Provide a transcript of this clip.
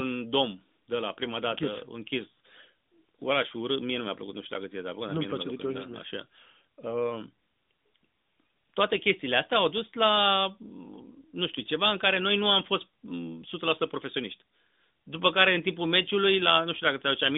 într-un dom de la prima dată închis. închis. Orașul urât. Mie nu mi-a plăcut. Nu știu dacă ți-e dat. Nu-mi place Detroit da, nici așa. Uh, toate chestiile astea au dus la, nu știu, ceva în care noi nu am fost 100% profesioniști. După care, în timpul meciului, la, nu știu dacă ți-aduci